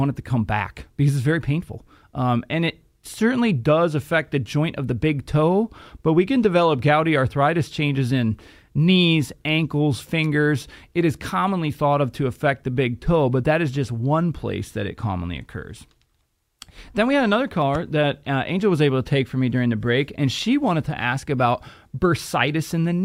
want it to come back because it's very painful. Um, and it certainly does affect the joint of the big toe, but we can develop gouty arthritis changes in knees, ankles, fingers. It is commonly thought of to affect the big toe, but that is just one place that it commonly occurs. Then we had another caller that uh, Angel was able to take for me during the break, and she wanted to ask about bursitis in the